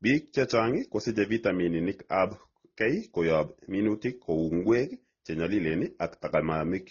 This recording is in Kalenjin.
Biik chechang' kosiche vitaminik ab K koyob minutik kouu ng'wek chenyolilen ak tagaimamik